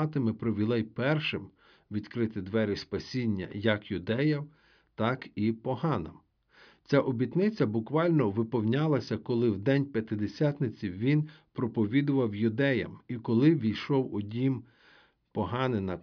матиме привілей першим відкрити двері спасіння як юдеям, так і поганам. Ця обітниця буквально виповнялася, коли в день п'ятидесятниці він проповідував юдеям і коли війшов у дім поганина